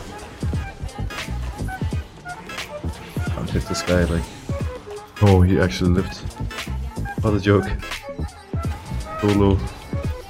Can't hit this guy like... Oh, he actually lived. What a joke. Solo.